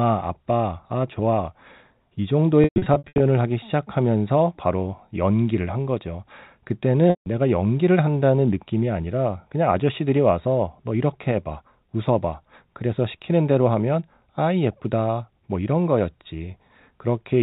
아빠, 아, 좋아. 이 정도의 의사 표현을 하기 시작하면서 바로 연기를 한 거죠. 그때는 내가 연기를 한다는 느낌이 아니라 그냥 아저씨들이 와서 너 뭐 이렇게 해봐. 웃어봐. 그래서 시키는 대로 하면 아이 예쁘다. 뭐 이런 거였지. 그렇게